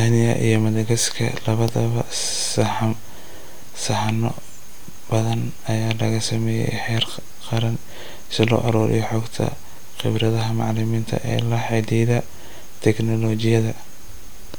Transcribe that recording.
iyo Madagaskar labadaba, sahanno ballaadhan ayaa laga sameeyay heer qaran si loo ururiyo xogta khibradaha macallimiinta ee la xidhiidha tignoolajiyada.